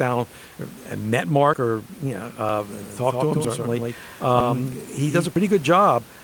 down and met Mark or you know uh, talked to him certainly. Um, he does a pretty good job